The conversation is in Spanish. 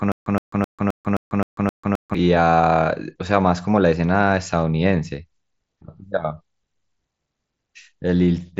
y a, o sea, más como la escena estadounidense. El Lil